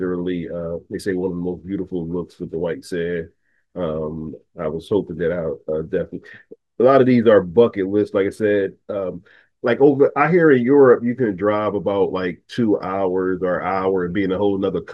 literally uh they say one of the most beautiful looks with the white sand. Um, I was hoping that I uh, definitely a lot of these are bucket lists, like I said. Um, like over, I hear in Europe, you can drive about like two hours or an hour and be in a whole nother